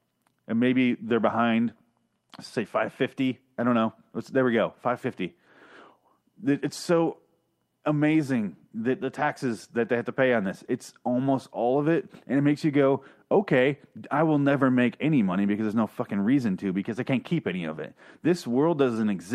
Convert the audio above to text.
and maybe they're behind, say five fifty. I don't know. Let's, there we go, five fifty. It's so amazing that the taxes that they have to pay on this. It's almost all of it. And it makes you go, okay, I will never make any money because there's no fucking reason to because I can't keep any of it. This world doesn't